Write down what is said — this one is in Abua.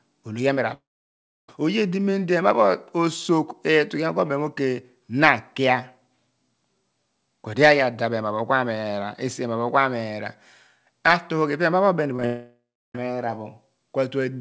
ologhi ami ra oye di mem ehma pho osogh utughian ku obem mo okay na kia ku odi aghi adaph ehma pho ku aghi ameera atuugh ipe pho eema pho obeni bo ameera pho ku atu ael